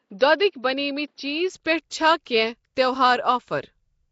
دۄدٕکؠ بَنیمٕتؠ چیٖز پٮ۪ٹھ چھا کینٛہہ تہٚوہار آفر؟